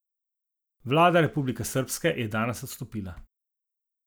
Vlada Republike srbske je danes odstopila.